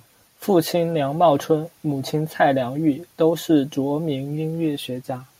父亲梁茂春，母亲蔡良玉都是着名音乐学家。